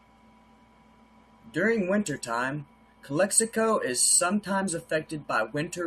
During winter time, Calexico is sometimes affected by winter